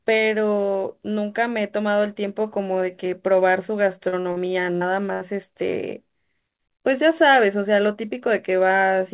pero nunca me he tomado el tiempo como de que probar su gastronomía, nada más este pues ya sabes, o sea, lo típico de que vas